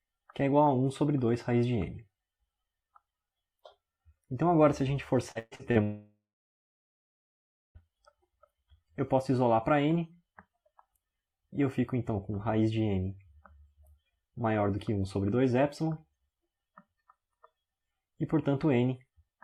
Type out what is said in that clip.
que é igual a 1 sobre 2 raiz de n. Então agora, se a gente forçar esse termo eu posso isolar para n, e eu fico então com raiz de n maior do que 1 sobre 2 epsilon, e portanto n